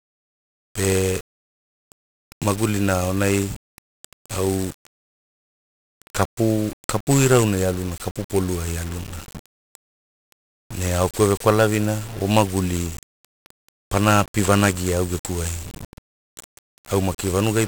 Pe, magulina aonai, au, kapu, kapu irauna a aluna kapu polu ai a aluna, ne aoku e ve kwalavina, wo maguli, pana api vanagia au geku ai, au maki vanugai